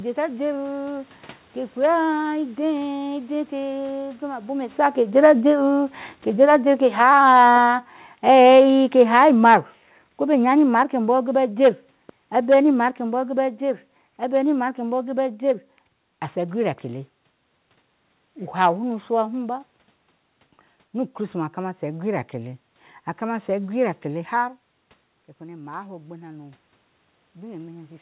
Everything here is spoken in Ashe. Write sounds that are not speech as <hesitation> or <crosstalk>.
setaber ke <hesitation> ideteh ideteh abin abɔɔm, asha ka kpea ni ke jeajer ke jerajer ke <hesitation> kobe inya ni maar ke imbɔɔ a goja a bɛɛ ni imaar kebɔɔ a aa aseer abɛɛ ni imar ke bɔɔ, a goi aher a sha a gwira akele uhwa shinu showahomba nu chrisma kama sho a gwira akele, a kama a sho a gwira a kele har ke kpene mahe ogbehano, bin a mee a me shin feŋ